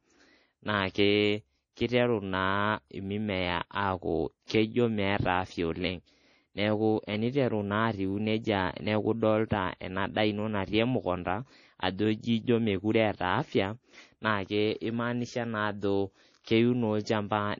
naa kiteru naa emimea aku keeta afia oleng', teniteru naa atiu nejia neeku idolta ena daa ino natii emukunda ajo ijo emokire eeta afia, naakimanisha naa ajo keyieu naa olchamba